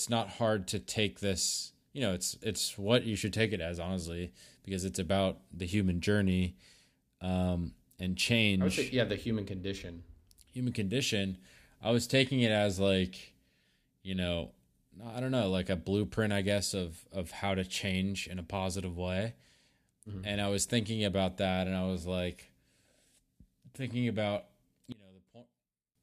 not hard to take this. You know, it's it's what you should take it as, honestly, because it's about the human journey um, and change. I would say, yeah, the human condition. Human condition. I was taking it as like, you know, I don't know, like a blueprint, I guess, of of how to change in a positive way. Mm-hmm. And I was thinking about that, and I was like, thinking about you know the point